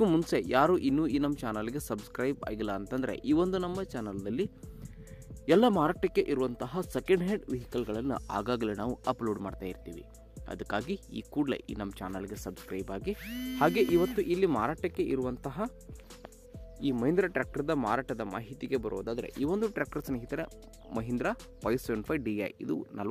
ಮುಂಚೆ ಯಾರು ಇನ್ನೂ ಈ ನಮ್ಮ ಚಾನಲ್ಗೆ ಸಬ್ಸ್ಕ್ರೈಬ್ ಆಗಿಲ್ಲ ಅಂತಂದರೆ ಈ ಒಂದು ನಮ್ಮ ಚಾನಲ್ನಲ್ಲಿ ಎಲ್ಲ ಮಾರಾಟಕ್ಕೆ ಇರುವಂತಹ ಸೆಕೆಂಡ್ ಹ್ಯಾಂಡ್ ವೆಹಿಕಲ್ಗಳನ್ನು ಆಗಾಗಲೇ ನಾವು ಅಪ್ಲೋಡ್ ಮಾಡ್ತಾ ಇರ್ತೀವಿ ಅದಕ್ಕಾಗಿ ಈ ಕೂಡಲೇ ಈ ನಮ್ಮ ಚಾನಲ್ಗೆ ಸಬ್ಸ್ಕ್ರೈಬ್ ಆಗಿ ಹಾಗೆ ಇವತ್ತು ಇಲ್ಲಿ ಮಾರಾಟಕ್ಕೆ ಇರುವಂತಹ ಈ ಮಹೀಂದ್ರ ಟ್ರ್ಯಾಕ್ಟರ್ದ ಮಾರಾಟದ ಮಾಹಿತಿಗೆ ಬರೋದಾದರೆ ಈ ಒಂದು ಟ್ರ್ಯಾಕ್ಟರ್ ಸ್ನೇಹಿತರ Mahindra five seven five D I ಇದು